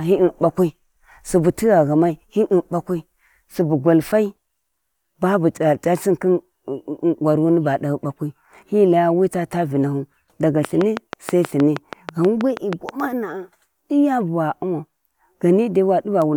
hi na bakwi subu tigha ghamai hi um bakwai subu gwaltai babu ngwanuni ba dali bakwi hi laya wi ta taa vinahu daga lthini sai lthini ghan wee gwamanda din yani buwa umau ghani dai wadivawu